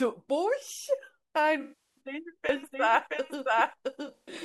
Puxa! Ai, não nem de pensar.